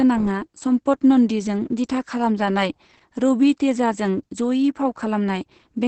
गोनाङा सम्पत नन्दिजों दिथा खालामजानाय रबि तेजाजों जयै फाव खालामनाय